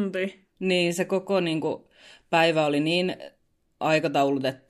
tunti? Niin, se koko niin kuin, päivä oli niin aikataulutettua,